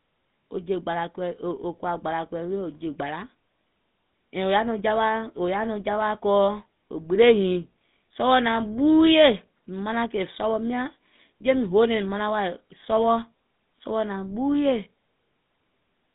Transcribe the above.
wò jè gbàlà kɔ̀ì, wò kɔ̀à gbàlà kɔ̀ì wio wò jè gbàlà, wò yaà nɔŋ jawaa kɔɔ wò gbile hììŋ, sɔwɔ naŋ ɓuuyè, miàŋ manȧŋ kèè sɔwɔ, jeim hoònɛ̀ɛŋ manaŋ wa sɔwɔ, sɔwɔ naŋ ɓuuyè